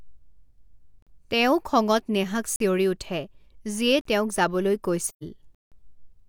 তেওঁ খঙত নেহাক চিঞৰি উঠে, যিয়ে তেওঁক যাবলৈ কৈছিল।